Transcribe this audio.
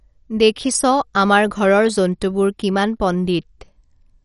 দেখিছ আমাৰ ঘৰৰ জন্তুবোৰ কিমান পণ্ডিত